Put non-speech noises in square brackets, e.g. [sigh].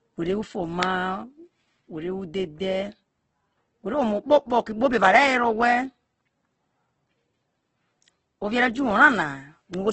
were wo ufuoma [hesitation] wo udhedhe were wo omo kpo kpo esikpo bi omare were owhe ovie re jo uwo ra na ha no ugho